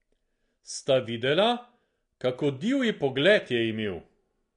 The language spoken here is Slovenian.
Sta videla, kako divji pogled je imel?